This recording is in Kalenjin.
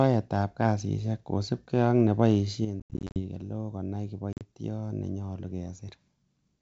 soetab kasisiek, kosiibge ak neboishie sirik eleo konai kiboitiot nenyolu kesir.